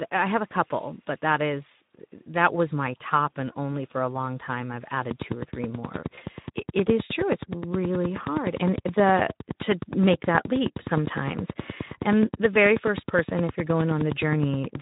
I have a couple, but that is that was my top and only for a long time. I've added two or three more. it is true. It's really hard and the to make that leap sometimes. And the very first person if you're going on the journey